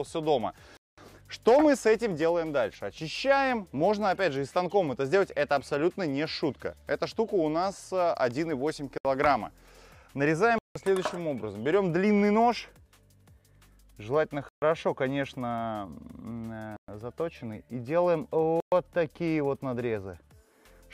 все дома. Что мы с этим делаем дальше? Очищаем. Можно, опять же, и станком это сделать. Это абсолютно не шутка. Эта штука у нас 1,8 э, килограмма. Нарезаем мы следующим образом. Берем длинный нож, Желательно хорошо, конечно, э, заточены. И делаем вот такие вот надрезы.